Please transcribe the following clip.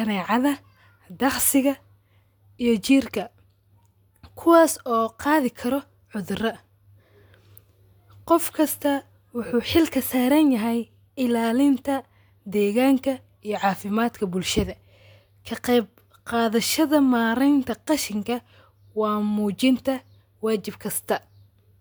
kanecadha, taqsiga iyo jiirka kuwaas oo qaadhi kaaro cudhara. Qofkasta wuxu xiil kasarinyahay ilaaliinta deganka iyo cafimatka bullshadha. Kaqebgadahasha mareenta Qashinka waa mujinta wajib kasta